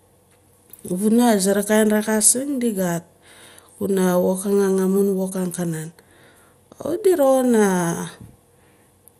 funa azere kain rexasing di gat kuna wokang amun wok angkanan kawit di roxin